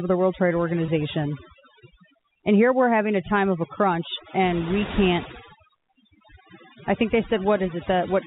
the World Trade Organization. And here we're having a time of a crunch and we can't I think they said what is it that what